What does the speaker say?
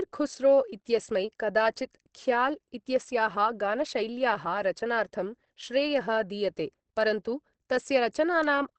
ख़ुस्रो इत्यस्मै कदाचित् ख़्याल् इत्यस्याः गानशैल्याः रचनार्थं श्रेयः दीयते, परन्तु तस्य रचनानां